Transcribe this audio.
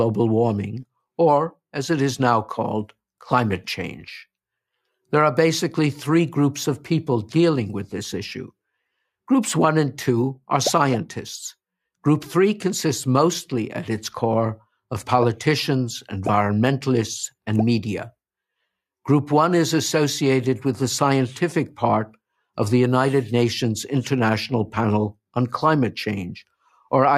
global warming, or, as it is now called, climate change. There are basically three groups of people dealing with this issue. Groups one and two are scientists. Group three consists mostly at its core of politicians, environmentalists, and media. Group one is associated with the scientific part of the United Nations International Panel on Climate Change, or